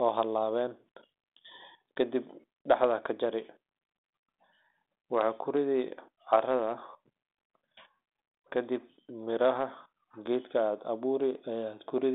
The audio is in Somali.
oo halaawen ka dib dhaxda ka jari. Waa ku riday caradda, ka dib miraha geedka aad abuuri ayaa ku riday